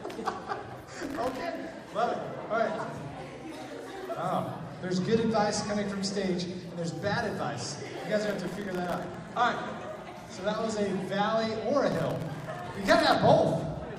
okay, love it. All right. Wow. There's good advice coming from stage, and there's bad advice. You guys are going to have to figure that out. All right. So that was a valley or a hill. You gotta have both